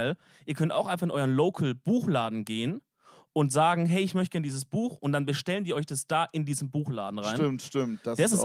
ihr könnt auch einfach in euren Local Buchladen gehen und sagen, hey, ich möchte gerne dieses Buch und dann bestellen die euch das da in diesem Buchladen rein. Stimmt, stimmt. Das, das ist, auch,